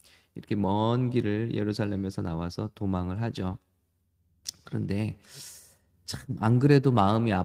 이렇게 먼 길을 예루살렘에서 나와서 도망을 하죠. 그런데 참 안 그래도 마음이